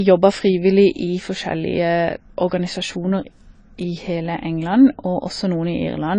jobba frivillig i forskjellige organisasjoner i hele England, og også noen i Irland.